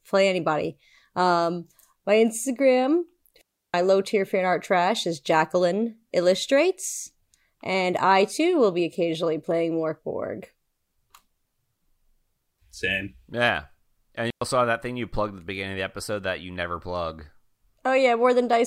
play anybody. Um, my Instagram my low tier fan art trash is Jacqueline Illustrates. And I too will be occasionally playing Mörk Borg. Same. Yeah. And also have that thing you plugged at the beginning of the episode that you never plug. Oh yeah, More Than Dice